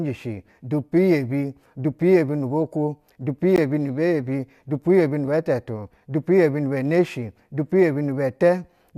shi, dupu-iyebi, dupu yebi nu bwakwo, dupu yebi ni be yebi, dupu yebi ni bɛ tetu, dupu yebi nibɛ neshi, dupu yebi ni ɛtɛ,